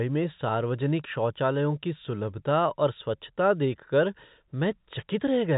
में सार्वजनिक शौचालयों की सुलभता और स्वच्छता देख कर मैं चकित रह